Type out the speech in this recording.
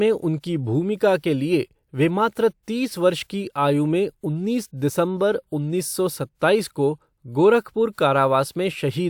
में उनकी भूमिका के लिए वे मात्र तीस वर्ष की आयु में उन्नीस दिसंबर, उन्नीस सौ सत्ताईस को गोरखपुर कारावास में शहीद